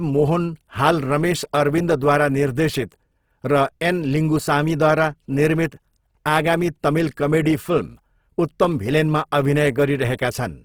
मोहन हाल रमेश अरविन्दद्वारा निर्देशित र एन लिङ्गुसामीद्वारा निर्मित आगामी तमिल कमेडी फिल्म उत्तम भिलेनमा अभिनय गरिरहेका छन्।